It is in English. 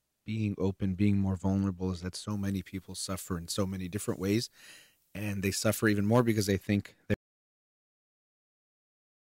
being open, being more vulnerable is that so many people suffer in so many different ways. And they suffer even more because they think they're this